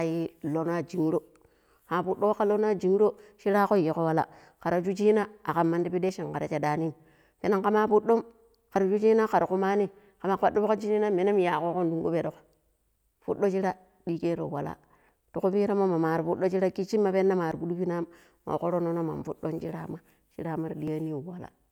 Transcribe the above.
lonowa jingro kama fuɗugo lonowa jingro shirago yigo walla kar shu shiina aƙam mandi piɗai shin ƙar shaɗanim penan ka ma fuɗom kar shu shina kar kumani kama kuaɗina fuk shinai menam yaƙogo ɗungugo ɓedugo fuɗo shira ɗigaro walla ti ku piran mo mama fuɗo shira kitshi ma penna mar fuɗu am mar koro trono mar fuɗun shrama ma shirama tra ɗia ni walla